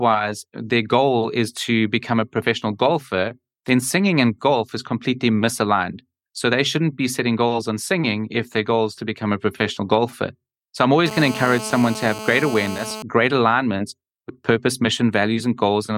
wise, their goal is to become a professional golfer then singing and golf is completely misaligned. So they shouldn't be setting goals on singing if their goal is to become a professional golfer. So I'm always going to encourage someone to have great awareness, great alignment with purpose, mission, values, and goals and